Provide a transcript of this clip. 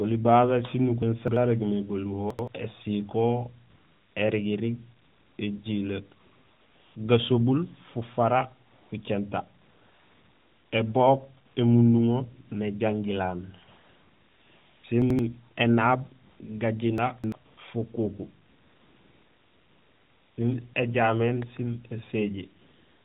Oli babé sinukuréén sarégmé baluho ésiko érigirig éjilee gasobul fufara fucinta ébook némunduŋo néjangilaan sin énaab gajinda fukuku sin éjaméén sin éséjee.